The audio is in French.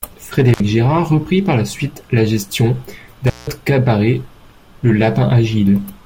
Frédéric Gérard reprit par la suite la gestion autre cabaret, le Lapin Agile.